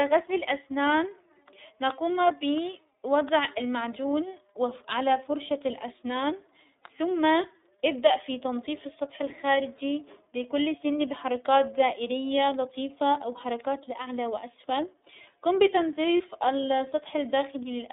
غسل الاسنان نقوم بوضع المعجون على فرشة الاسنان ثم ابدأ في تنزيف السطح الخارجي لكل سن بحركات دائرية لطيفة او حركات لاعلى واسفل، قم بتنزيف السطح الداخلي